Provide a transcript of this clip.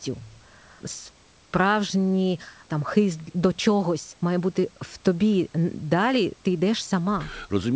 Справжній там хист до чогось має бути в тобі. Далі ти йдеш сама. Розумієш,